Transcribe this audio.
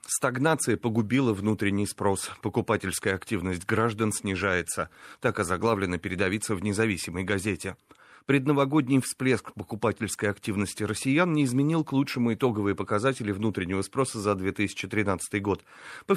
Стагнация погубила внутренний спрос. Покупательская активность граждан снижается. Так озаглавлено передавиться в независимой газете. Предновогодний всплеск покупательской активности россиян не изменил к лучшему итоговые показатели внутреннего спроса за 2013 год.